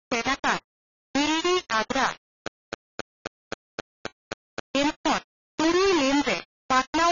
ᱥᱮᱱ ᱟᱠᱟᱱ ᱫᱤᱞᱞᱤ ᱼ ᱟᱜᱽᱜᱨᱟ ᱞᱮᱱ ᱠᱷᱚᱱ ᱛᱩᱨᱩᱭ ᱞᱮᱱ ᱨᱮ ᱯᱟᱥᱱᱟᱣ